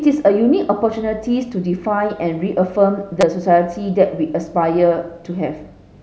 is a unique opportunity to define and reaffirm the society that we aspire to have